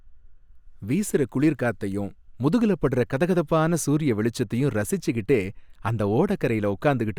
வீசுற குளிர் காத்தையும், முதுகுல படுற கதகதப்பான சூரிய வெளிச்சத்தையும் ரசிச்சுகிட்டே அந்த ஓடக்கரையில உக்காந்துக்கிட்டு